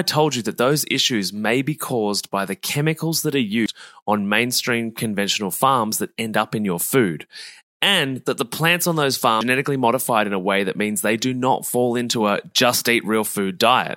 told you that those issues may be caused by the chemicals that are used on mainstream conventional farms that end up in your food, and that the plants on those farms genetically modified in a way that means they do not fall into a just eat real food diet